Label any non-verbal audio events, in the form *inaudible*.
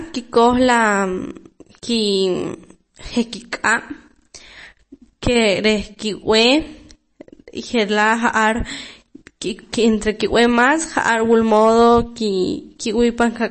kikoj la kii *hesitation* je' kiq'ab' ke reh ki'b'ee y je'laa ja'ar ke entre ki'b'ee mas ja'ar wulmodo ki *unintelligible*